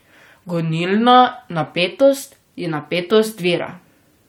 Gonilna napetost je napetost vira.